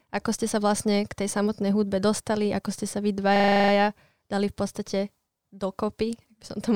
ako ste sa vlastne k tej samotnej hudbe dostali, ako ste sa vy dvaja dali v podstate dokopy, by som to